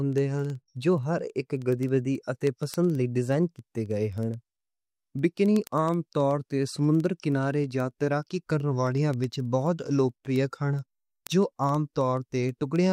ہوندے نیں۔ جو ہر اک گتیوِدھی اتے پسند لئی ڈیزائن کیتے گئے ہن۔ بکینی عام طور تے سمندر کنارے یاترا کرن والیاں وِچ بہت لوکپریہ ہن۔ جو عام طور تے دو ٹکڑیاں